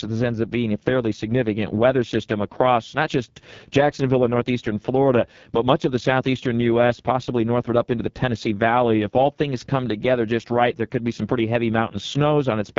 that this ends up being a fairly significant weather system across not just Jacksonville and northeastern Florida, but much of the southeastern U.S., possibly northward up into the Tennessee Valley. If all things come together just right, there could be some pretty heavy mountain snows on its